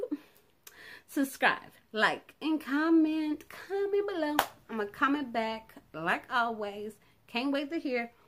subscribe, like, and comment. Comment below. I'm going to comment back like always. Can't wait to hear